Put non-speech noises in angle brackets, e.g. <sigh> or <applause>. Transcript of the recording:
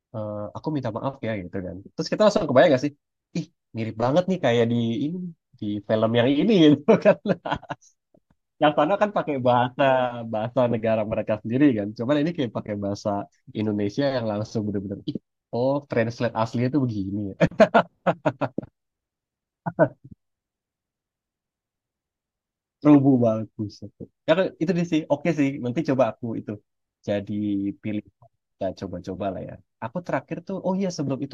eh, aku minta maaf ya gitu kan. Terus kita langsung kebayang gak sih? Ih, mirip banget nih kayak di ini di film yang ini gitu kan. <laughs> Yang sana kan pakai bahasa bahasa negara mereka sendiri kan. Cuman ini kayak pakai bahasa Indonesia yang langsung bener-bener, ih, oh translate aslinya tuh begini Rubuh banget buset. Ya kan, itu dia sih. Oke sih, nanti coba aku itu jadi pilih kita coba-coba lah ya. Aku terakhir tuh, oh iya sebelum itu